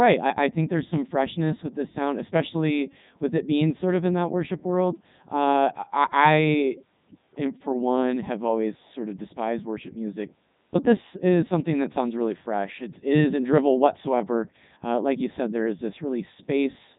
right. I-, I-, think there's some freshness with this sound, especially with it being sort of in that worship world. Uh, I-, I for one have always sort of despised worship music, but this is something that sounds really fresh. It's, it isn't drivel whatsoever. Uh, like you said, there is this really space